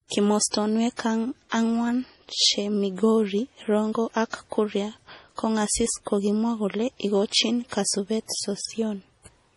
Kimostonwek angwan che Migori, Rongo ak ,Kuria kong asis kokimwa kole ikochin kasubet sosion.